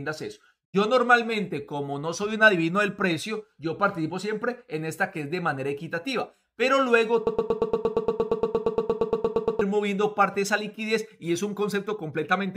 eso. Yo normalmente, como no soy un adivino del precio, yo participo siempre en esta que es de manera equitativa pero luego ir moviendo parte de esa liquidez y es un concepto completamente